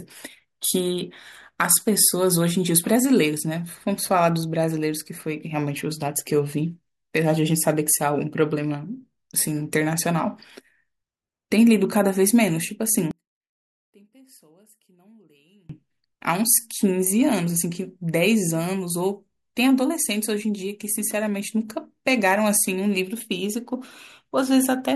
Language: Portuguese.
Que as pessoas hoje em dia, os brasileiros, né? Vamos falar dos brasileiros, que foi realmente os dados que eu vi. Apesar de a gente saber que isso é um problema, assim, internacional, tem lido cada vez menos. Tipo assim. Tem pessoas que não leem há uns 15 anos, assim, que 10 anos, ou tem adolescentes hoje em dia que, sinceramente, nunca pegaram, assim, um livro físico, ou às vezes até